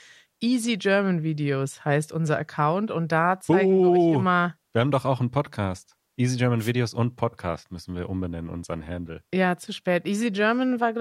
Easy German Videos heißt unser Account und da zeigen oh, wir euch oh, immer. Wir haben doch auch einen Podcast. Easy German Videos und Podcast müssen wir umbenennen, unseren Handle. Ja, zu spät. Easy German war,